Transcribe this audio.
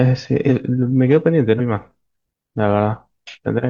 ese, lo- me quedó pendiente, vi más, la verdad. Tendré,